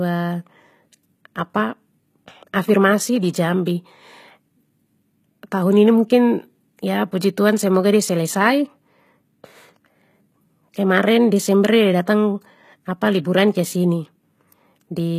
afirmasi di jambi, tahun ini mungkin puji tuhan semoga de selesai. Kemarin desember de ada datang liburan kesini,